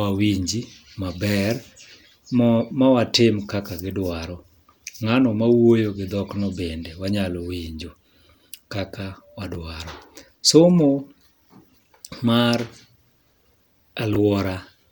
wawinji maber ma watim kaka gi dwaro.Ng'ano mawuoyo gi dhokno bende wanyalo winjo kaka wadwaro. Somo mar aluora